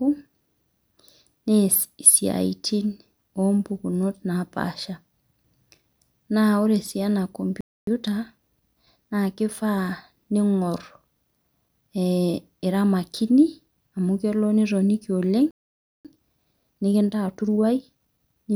neas siatin napasha na ore si ena nkomputa na kifaa pingor amu kelo nitoniki oleng nikintaa turuai